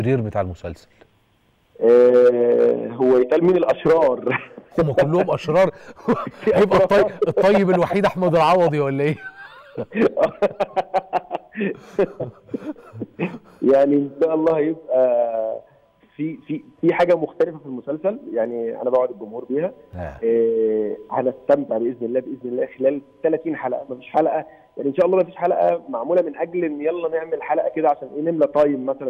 بتاع المسلسل آه هو يتقال مين الاشرار هم كلهم اشرار هيبقى الطيب, الطيب الوحيد احمد العوضي ولا ايه يعني ان شاء الله يبقى في في في حاجه مختلفه في المسلسل يعني انا بوعد الجمهور بيها آه. إيه هنستمتع باذن الله باذن الله خلال 30 حلقه مفيش حلقه يعني ان شاء الله ما فيش حلقه معموله من اجل ان يلا نعمل حلقه كده عشان ايه نملى تايم مثلا